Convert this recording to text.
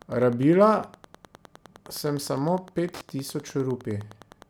Rabila sem samo pet tisoč rupij.